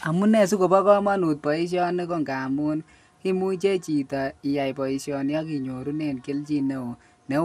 Amunee sikoba kamanut baishoni ko ngamun imuche Chito iyai boishoni akinyorunen keljin neon Neu